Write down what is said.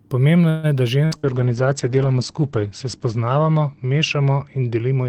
Pomembno je, da ženske organizacije delamo skupaj, se spoznavamo, mešamo in delimo